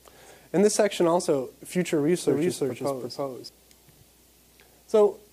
In this section, also, future research is proposed. So,